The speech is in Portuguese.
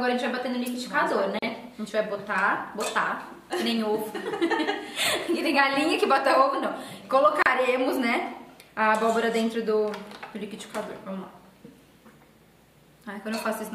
agora a gente vai bater no liquidificador, né? A gente vai botar, botar, que nem ovo. que nem galinha que bota ovo, não. Colocaremos, né, a abóbora dentro do liquidificador. Vamos lá. Ai, quando eu faço isso